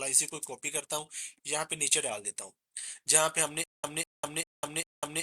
इसी कोई कॉपी करता हूँ यहाँ पे नीचे डाल देता हूँ जहाँ पे हमने